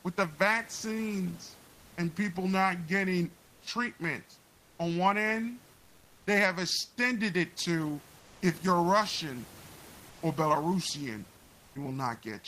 with the vaccines and people not getting treatment on one end, they have extended it to if you're Russian or Belarusian, you will not get